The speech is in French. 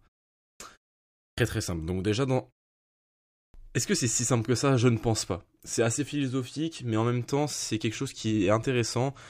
très très simple. Donc déjà dans... est-ce que c'est si simple que ça Je ne pense pas c'est assez philosophique, mais en même temps, c'est quelque chose qui est intéressant.